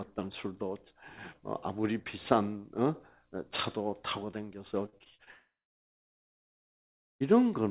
어떤 술도 뭐 아무리 비싼 어? 차도 타고 다겨서 이런